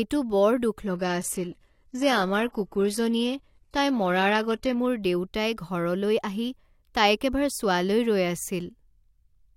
এইটো বৰ দুখ লগা আছিল যে আমাৰ কুকুৰজনীয়ে তাই মৰাৰ আগতে মোৰ দেউতাই ঘৰলৈ আহি তাইক এবাৰ চোৱালৈ ৰৈ আছিল।